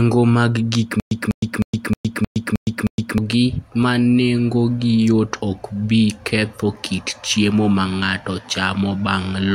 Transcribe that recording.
Nengo mag gik gik ma nengogi yot ok bi ketho kit chiemo ma ng'ato chamo bang'